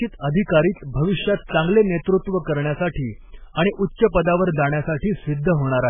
अधिकारीच भविष्यात चांगले नेतृत्व करण्यासाठी आणि उच्च पदावर जाण्यासाठी सिद्ध होणार